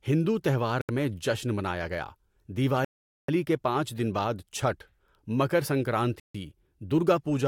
ہندو تہوار میں جشن منایا گیا، دیوالی کے پانچ دن بعد چھَٹھ، مکر سنکرانتی، درگا پوجا